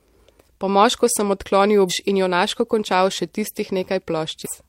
Po moško sem odklonil obliž in junaško končal še tistih nekaj ploščic.